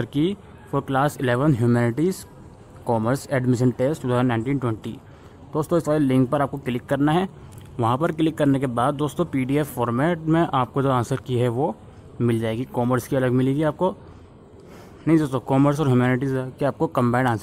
की for class eleven humanities commerce admission test two दोस्तों इस वाले लिंक पर आपको क्लिक करना है वहाँ पर क्लिक करने के बाद दोस्तों पी फॉर्मेट में आपको जो आंसर की है वो मिल जाएगी कॉमर्स की अलग मिलेगी आपको नहीं दोस्तों कॉमर्स और ह्यूमैनिटीज़ के आपको कम्बाइंड आंसर